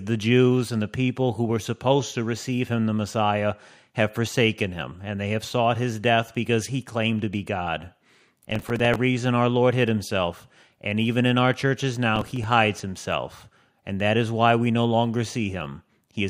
the Jews and the people who were supposed to receive him, the Messiah, have forsaken him, and they have sought his death because he claimed to be God. And for that reason, our Lord hid himself, and even in our churches now, he hides himself. And that is why we no longer see him. He has